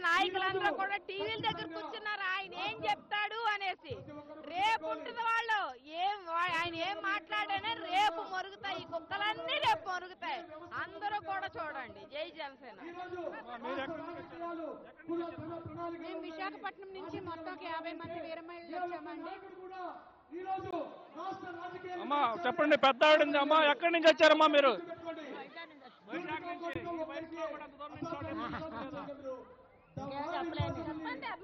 నాయకులందరూ కూడా టీవీల దగ్గర కూర్చున్నారు ఆయన ఏం చెప్తాడు అనేసి రేపు ఉంటుంది వాళ్ళు ఏం ఆయన ఏం మాట్లాడానే రేపు మరుగుతాయి ఈ కుక్కలన్నీ రేపు మరుగుతాయి అందరూ కూడా చూడండి జై జనసేన మేము విశాఖపట్నం నుంచి మొత్తం యాభై మంది వీరమహిళలు వచ్చామండి చెప్పండి పెద్ద ఆవిడంది అమ్మా ఎక్కడి నుంచి వచ్చారమ్మా మీరు చెప్పండి